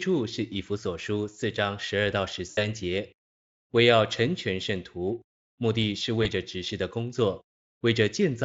处是以弗所书四章十二到十三节，为要成全圣徒，目的是为着执事的工作，为着建